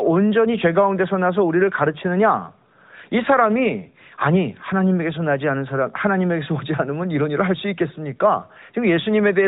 온전히 죄 가운데서 나서 우리를 가르치느냐 이 사람이 아니 하나님에게서 나지 않은 사람 하나님에게서 오지 않으면 이런 일을 할 수 있겠습니까? 지금 예수님에 대해서